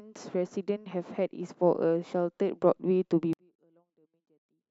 resident have had is for a sheltered boardwalk to be built along the main jetty